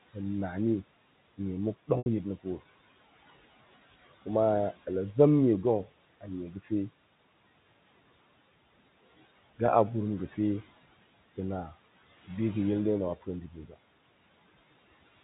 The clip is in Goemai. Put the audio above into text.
hen na ni, nie muk ɗong yit na̱ puur, kuma la zem nie ga̱ a nie ga̱fe ga̱ a gurum ga̱fe ga̱ na bi ga̱ yil nḏe na̱ a puo nibi ba.